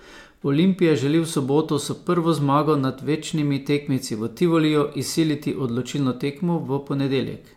Olimpija želi v soboto s prvo zmago nad večnimi tekemci v Tivoliju izsiliti odločilno tekmo v ponedeljek.